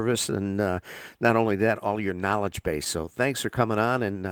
service, and uh, not only that, all your knowledge base. So thanks for coming on, and